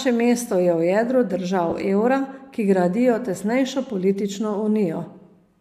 mesto je v jedru držav evra, ki gradijo tesnejšo politično unijo.